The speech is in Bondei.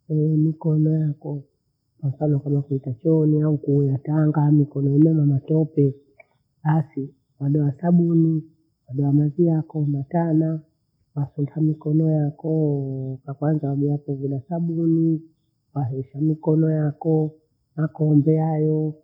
Ehe! mikono yako, kwamfano kama kuite chooni au kui mtanga nikono ena matope. Basi wadoa thabuni, wadoa mathi yako matana, wasunta mikono yakoo. Chakwanza wagea toge na sabuni, waheka mikono yako makombe hayoo,